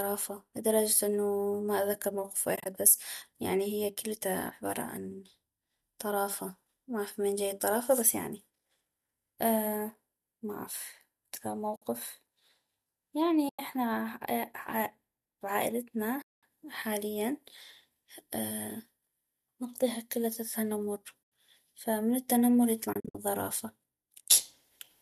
طرافة لدرجة انو ما اذكر موقف ويحد بس يعني هي كلتا عبارة عن طرافة معف مين جيي الطرافة بس يعني معف أكثغ موقف اي يعني احنا يعني بعائلتنا حالياً نقضيها كلتا تنمر فمن التنمر يطلعلنا ظرافة